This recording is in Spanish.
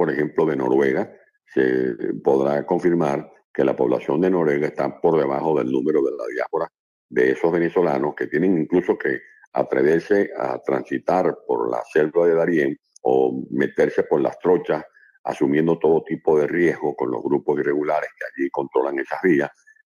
por ejemplo, de Noruega, se podrá confirmar que la población de Noruega está por debajo del número de la diáspora de esos venezolanos que tienen incluso que atreverse a transitar por la selva de Darién o meterse por las trochas, asumiendo todo tipo de riesgo con los grupos irregulares que allí controlan esas vías,